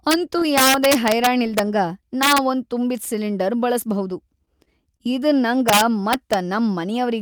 ಅಂತೂ ಯಾವ್ದೇ ಹೈರಾಣಿಲ್ದಂಗ ನಾ ಒಂದ್‌ ತುಂಬಿದ್‌ ಸಿಲಿಂಡರ್‌ ಬಳಸ್ಭೌದು, ಇದ್‌ ನಂಗ ಮತ್‌ ನಮ್